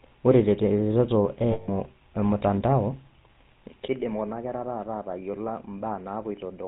ore teretoto eimu olmutandao keidim kuna kera tata atayiolo imbaa napuoito